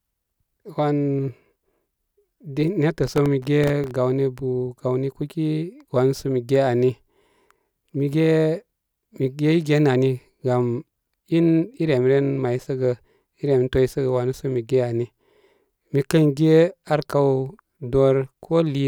wan din netə' sə mi ge gawni bu gawni kuki wanu sə ge am mi ye, mi geygen ani gam i remren maysə gə, i rem toysəgə wanu sə mige awi mikə ge ar kaw dorko